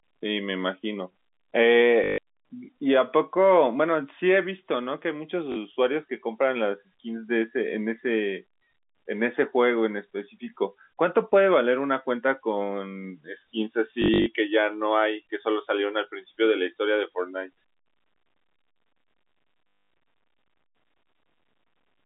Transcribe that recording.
Sí, me imagino. Eh, y a poco, bueno, sí he visto, ¿no? Que hay muchos usuarios que compran las skins de ese, en ese, en ese juego en específico. ¿Cuánto puede valer una cuenta con skins así que ya no hay, que solo salieron al principio de la historia de Fortnite?